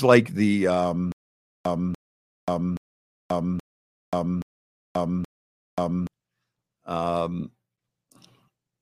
like the um um